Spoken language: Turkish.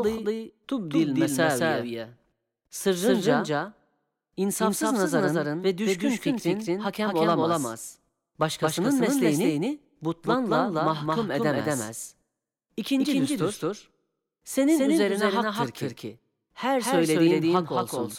السُّخْضِ تُبْدِ الْمَسَاوِيَ Sırrınca, insafsız nazarın ve düşkün fikrin hakem olamaz. Başkasının mesleğini butlanla mahkum edemez. İkinci düstur, senin üzerine haktır ki, her söylediğin hak olsun.